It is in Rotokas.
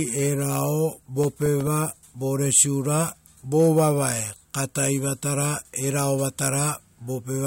erao, vopeva, voresura, vovavae, katai vatara, era vatara, vopeva